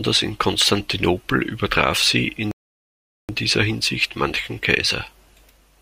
in Konstantinopel übertraf sie in dieser Hinsicht manchen Kaiser.